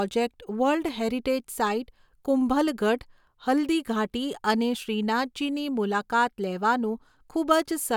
project world heritage site Kumbhalgarh, Haldighati અને શ્રીનાથજીની મુલાકાત લેવાનું ખૂબ જ